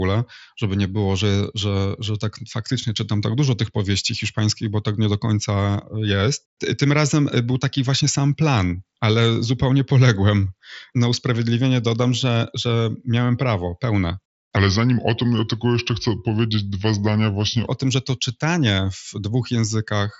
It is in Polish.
ogóle, żeby nie było, że, że, że tak faktycznie czytam tak dużo tych powieści hiszpańskich, bo tak nie do końca y, jest. Tym razem y, był taki właśnie sam plan, ale zupełnie poległem. Na usprawiedliwienie dodam, że, że miałem prawo pełne ale zanim o tym, ja tylko jeszcze chcę powiedzieć dwa zdania właśnie o tym, że to czytanie w dwóch językach